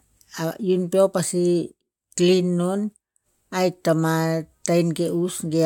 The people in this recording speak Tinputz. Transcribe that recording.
a iun peo pasi klin non, ahik ta ma tainn ke'us ge